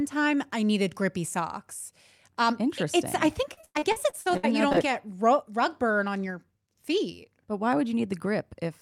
time, I needed grippy socks. Um, Interesting. It's, I think it's. I guess it's so that you don't that- get ro- rug burn on your feet. But why would you need the grip if?